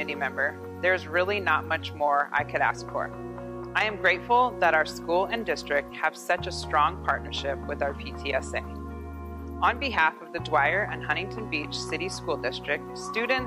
member, there's really not much more I could ask for. I am grateful that our school and district have such a strong partnership with our PTSA. On behalf of the Dwyer and Huntington Beach City School District, students,